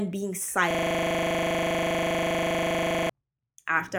being silent after